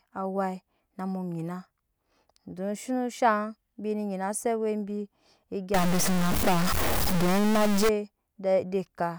awai na mu nyina don su no shaŋ bi ne nyina ze awɛ bi egya be zana kpaa don na jedede eka